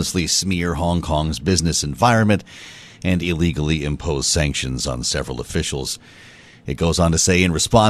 smear Hong Kong's business environment and illegally impose sanctions on several officials. It goes on to say, in response